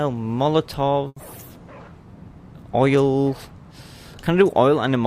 Molotov, oil. Can I do oil and a